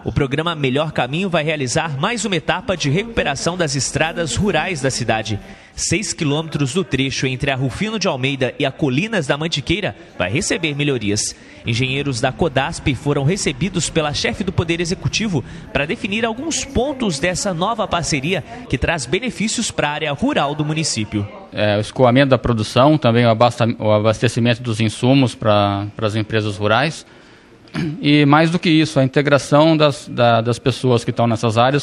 o programa Melhor Caminho vai realizar mais uma etapa de recuperação das estradas rurais da cidade. Seis quilômetros do trecho entre a Rufino de Almeida e a Colinas da Mantiqueira vai receber melhorias. Engenheiros da CODASP foram recebidos pela chefe do Poder Executivo para definir alguns pontos dessa nova parceria que traz benefícios para a área rural do município é, o escoamento da produção, também o abastecimento dos insumos para as empresas rurais. E mais do que isso, a integração das, da, das pessoas que estão nessas áreas